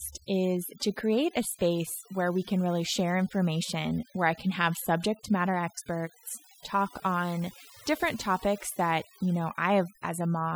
is to create a space where we can really share information, where I can have subject matter experts talk on different topics that, you know, I have as a mom